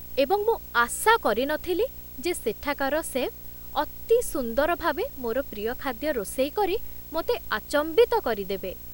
ଏବଂ ମୁଁ ଆଶା କରି ନ ଥିଲି ଯେ ସେଠାକାର ଶେଫ୍ ଅତି ସୁନ୍ଦର ଭାବେ ମୋର ପ୍ରିୟ ଖାଦ୍ୟ ରୋଷେଇ କରି ମୋତେ ଆଚମ୍ବିତ କରିଦେବେ।